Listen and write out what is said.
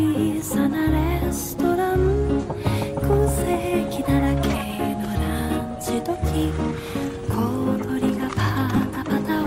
小さなレストラン空席だらけのランチ時